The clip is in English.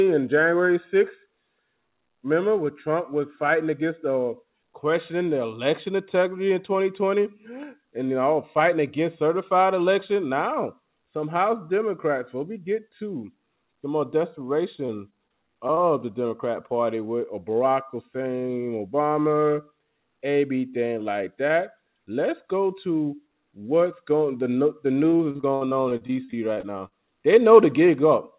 and January 6th. Remember when Trump was fighting against the uh, questioning the election integrity in 2020, and you know fighting against certified election. Now some House Democrats will we get to the more desperation of the Democrat Party with a Barack Hussein Obama, thing like that. Let's go to what's going the the news is going on in DC right now. They know the gig up.